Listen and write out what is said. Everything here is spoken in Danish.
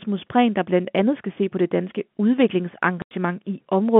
Rasmus Prehn, der blandt andet skal se på det danske udviklingsengagement i området.